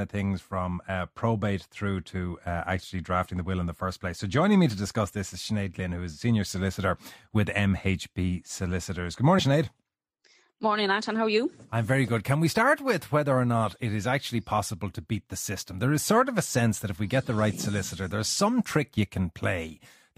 of things from uh, probate through to uh, actually drafting the will in the first place. So joining me to discuss this is Sinead Glynn, who is a senior solicitor with MHP Solicitors. Good morning, Sinead. Morning, Anton. How are you? I'm very good. Can we start with whether or not it is actually possible to beat the system? There is sort of a sense that if we get the right solicitor, there's some trick you can play